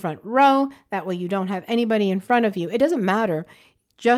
front row. That way you don't have anybody in front of you. It doesn't matter. Just